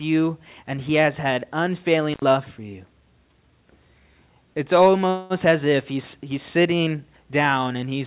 you, and He has had unfailing love for you. It's almost as if He's, he's sitting down and he's,